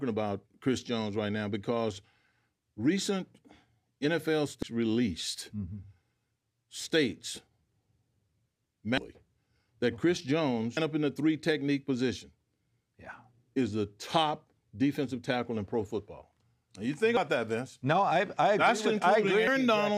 about Chris Jones right now because recent NFL statistics released mm-hmm. states, matter factly, that Chris Jones, up in the three technique position, yeah. is the top defensive tackle in pro football. You think about that, Vince. No, I, I agree. That's with, including agree Aaron you, Donald.